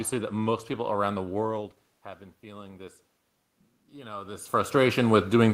that most people around the world have been feeling this, you know, this frustration with doing